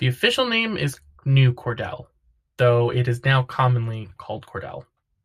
The official name is New Cordell, though it is now commonly called Cordell.